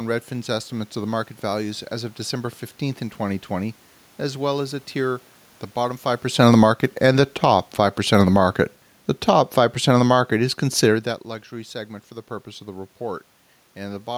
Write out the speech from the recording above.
Redfin's estimates of the market values as of December 15th in 2020, as well as a tier at the bottom 5% of the market and the top 5% of the market. The top 5% of the market is considered that luxury segment for the purpose of the report, and the bottom